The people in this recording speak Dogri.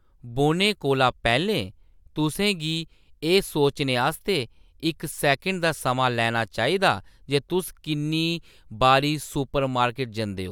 बौह्‌‌‌ने कोला पैह्‌‌‌लें, तुसें गी एह्‌‌ सोचने आस्तै इक सैकंड दा समां लैना चाहिदा जे तुस किन्नी बारी सुपरमार्केट जंदे